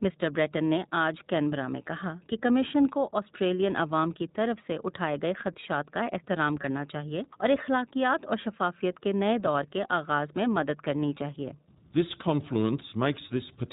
mister Britain نے آج Canberra میں کہا کہ کمیشن کو آسٹریلین عوام کی طرف سے اٹھائے گئے خدشات کا احترام کرنا چاہیے اور اخلاقیات اور شفافیت کے نئے دور کے آغاز میں مدد کرنی چاہیے صدر